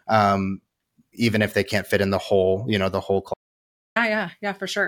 Um, even if they can't fit in the whole, you know, the whole Yeah, yeah, yeah, for sure.